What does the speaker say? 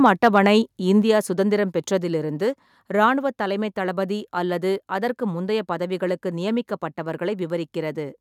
அட்டவணை, இந்தியா சுதந்திரம் பெற்றதிலிருந்து இராணுவத் தலைமைத் தளபதி அல்லது அதற்கு முந்தைய பதவிகளுக்கு நியமிக்கப்பட்டவர்களை விவரிக்கிறது.